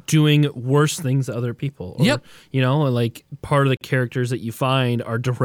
doing worse things to other people. Or, yep. You know, like part of the characters that you find are